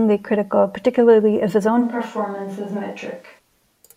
critical, particularly of his own performance as Mitrich.